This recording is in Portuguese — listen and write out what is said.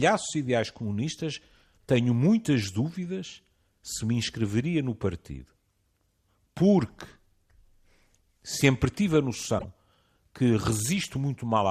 os ideais comunistas, tenho muitas dúvidas se me inscreveria no partido. Porque sempre tive a noção que resisto muito mal à